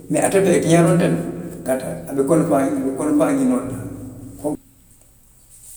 bari ate fee tiñaaroo nteŋ de kaatu a be kono faa ñiŋo la,